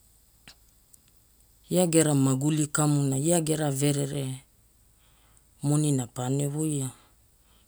gera maguli kamuna, ia gera verere Monina paene voia.